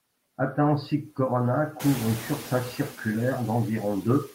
Atahensik Corona couvre une surface circulaire d'environ de